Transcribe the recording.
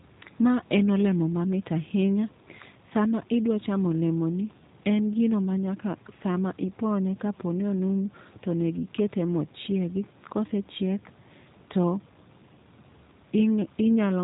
Ma en olemo mamit ahinya. Sama idwa chamo olemoni en gino ma nyaka sama ipone kaponi onumu to nego ikete ma ochiegi. Ka osechiek to inyalo